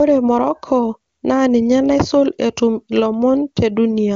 Ore Morocco naa ninye naisul etum ilomon te dunia.